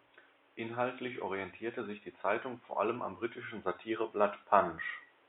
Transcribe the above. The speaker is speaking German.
Inhaltlich orientierte sich die Zeitung vor allem am britischen Satireblatt "Punch".